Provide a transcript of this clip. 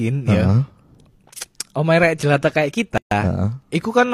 uh -huh. ya. Omah rek jelata kayak kita. Uh -huh. Iku kan